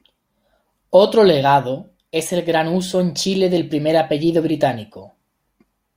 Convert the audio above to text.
Otro legado es el gran uso en Chile del primer apellido británico.